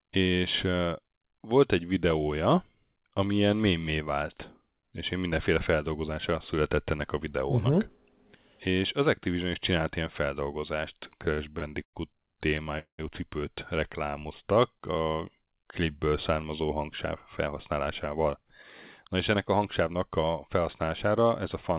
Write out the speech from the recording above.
és uh, volt egy videója, ami ilyen mémé vált, és én mindenféle feldolgozása született ennek a videónak. Uh-huh. És az Activision is csinált ilyen feldolgozást, Crash Bandicoot témájú cipőt reklámoztak a klipből származó hangsáv felhasználásával. Na és ennek a hangsávnak a felhasználására ez a